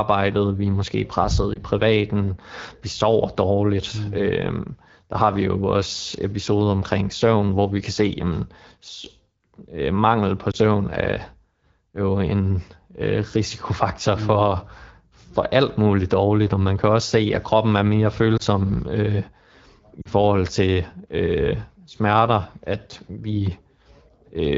arbejdet, vi er måske presset privaten, vi sover dårligt. Mm. Øh, der har vi jo vores episode omkring søvn, hvor vi kan se, jamen, øh, mangel på søvn er jo en øh, risikofaktor mhm. for, for alt muligt dårligt, og man kan også se, at kroppen er mere følsom øh, i forhold til øh, smerter, at vi... Øh,